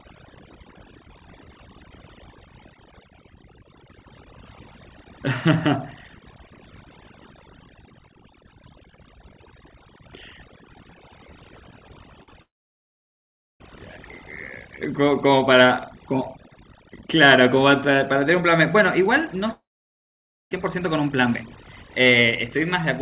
co- Como, para... como- Claro, como para, para tener un plan B. Bueno, igual no 100% con un plan B. Eh, estoy más de